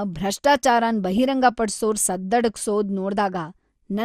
ಭ್ರಷ್ಟಾಚಾರನ್ ಬಹಿರಂಗಪಡ್ಸೋರ್‌ ಸದ್ದಡಗ್ಸೋದ್‌ ನೋಡ್ದಾಗ